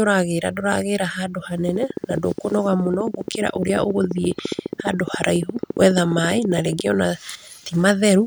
ũragĩra, ndũragĩra handũ hanene na ndũkũnoga mũno gũkĩra ũrĩa ũngĩthiĩ handũ haraihu gwetha maĩ, na rĩngĩ ona ti matheru,